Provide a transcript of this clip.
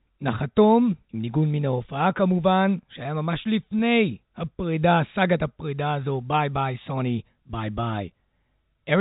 נחתום, עם ניגון מן ההופעה כמובן, שהיה ממש לפני הפרידה, סאגת הפרידה הזו, ביי ביי סוני, ביי ביי. אריק